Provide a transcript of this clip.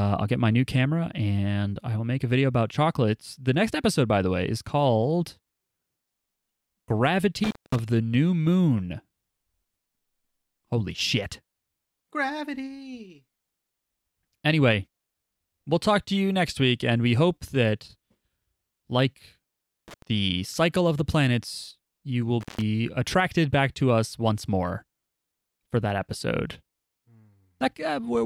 I'll get my new camera and I will make a video about chocolates. The next episode, by the way, is called Gravity of the New Moon. Holy shit. Gravity. Anyway, We'll talk to you next week, and we hope that, like the cycle of the planets, you will be attracted back to us once more for that episode. Hmm. That uh, was